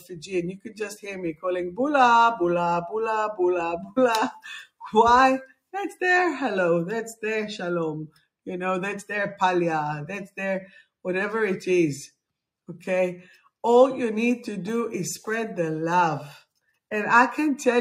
Fijian, you can just hear me calling Bula, Bula, Bula, Bula, Bula. Why? That's their hello, that's their shalom, you know, that's their palya, that's their whatever it is, okay? All you need to do is spread the love and I can tell